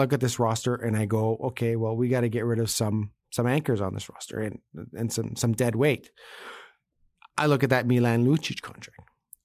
look at this roster and I go, okay, well, we got to get rid of some some anchors on this roster and and some some dead weight. I look at that Milan Lucic contract.